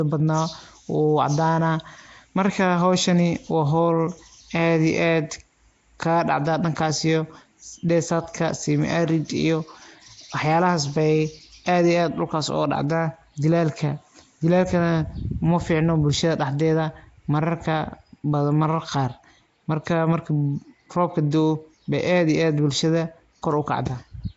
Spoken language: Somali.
badnaa wuu cadaana marka howshani waa hoo aad iyo aad kadhacda dhankaasi iyo dhesatka samiarid waxa yaalahas bee aad iyo aad dhulkaas uga dhacda jilaalka jilaalka uma fiicno bulshada dhaxdeeda mararka badan mararka qaar marka roobka da'o aad iyo aad bulshada kor ukacdaa.